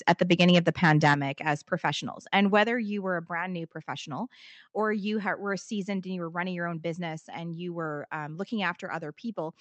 at the beginning of the pandemic as professionals. And whether you were a brand new professional or you ha- were seasoned and you were running your own business and you were um, looking after other people,